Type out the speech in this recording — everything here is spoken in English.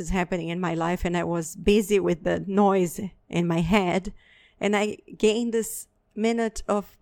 is happening in my life and I was busy with the noise in my head and I gained this minute of